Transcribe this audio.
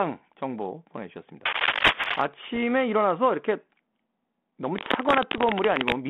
정보 보내주셨습니다. 아침에 일어나서 이렇게 너무 차거나 뜨거운 물이 아니고